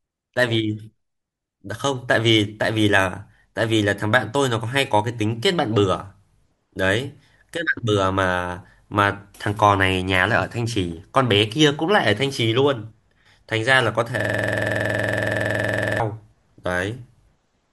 tại vì không, tại vì tại vì là tại vì là thằng bạn tôi nó có hay có cái tính kết bạn bừa. Đấy, kết bạn bừa mà mà thằng cò này nhà lại ở Thanh Trì, con bé kia cũng lại ở Thanh Trì luôn. Thành ra là có thể nhau. Đấy,